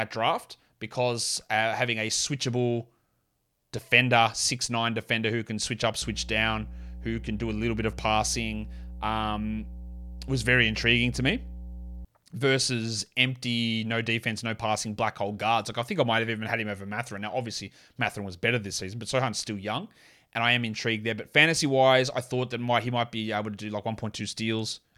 that draft because uh, having a switchable defender, six nine defender who can switch up, switch down, who can do a little bit of passing, um, was very intriguing to me versus empty, no defense, no passing, black hole guards. Like I think I might have even had him over Mathurin. Now, obviously, Mathurin was better this season, but Sochan's still young, and I am intrigued there. But fantasy wise, I thought that might he might be able to do like 1.2 steals